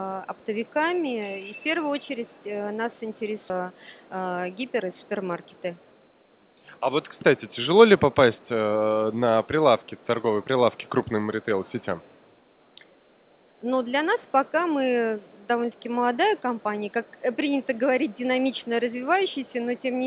оптовиками. И в первую очередь нас интересуют гипер и супермаркеты. А вот, кстати, тяжело ли попасть на прилавки, торговые прилавки крупным ритейл-сетям? Но ну, для нас пока мы довольно-таки молодая компания, как э, принято говорить, динамично развивающаяся, но тем не